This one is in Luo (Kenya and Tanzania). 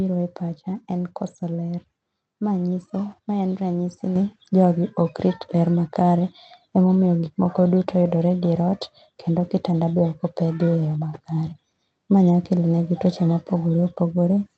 biro e pacha en koso ler, mae nyiso, maen ranyisi ni jogi okrit ler makare, emomio gik moko duto yudore e dier ot kendo kitanda be kopedhi e yoo makare. Ma nya kelonegi twoche opogore opogore